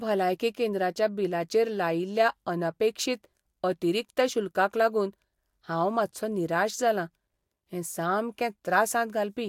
भलायकी केंद्राच्या बिलाचेर लायिल्ल्या अनपेक्षीत अतिरिक्त शुल्काक लागून हांव मातसो निराश जालां, हें सामकें त्रासांत घालपी.